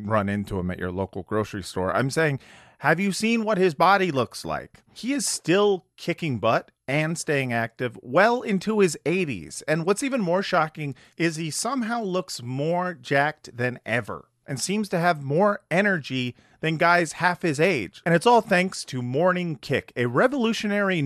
run into him at your local grocery store. I'm saying have you seen what his body looks like? He is still kicking butt and staying active well into his 80s. And what's even more shocking is he somehow looks more jacked than ever and seems to have more energy than guys half his age. And it's all thanks to Morning Kick, a revolutionary